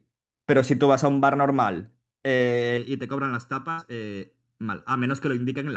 Pero si tú vas a un bar normal eh, y te cobran las tapas, eh, mal. A menos que lo indiquen en la carta.